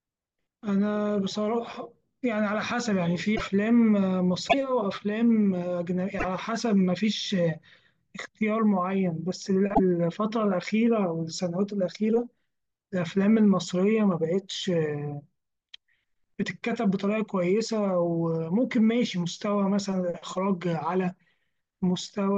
انا بصراحه يعني على حسب يعني في افلام آه، مصريه وافلام آه، اجنبيه يعني على حسب ما فيش اختيار معين بس للاسف الفتره الاخيره او السنوات الاخيره الافلام المصريه ما بقتش بتتكتب بطريقه كويسه وممكن ماشي مستوى مثلا الاخراج على مستوى